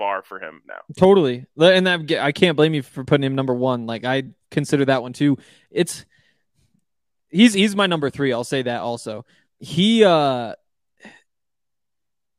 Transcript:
bar for him now. Totally, and that, I can't blame you for putting him number one. Like I consider that one too. It's he's he's my number three. I'll say that also. He uh,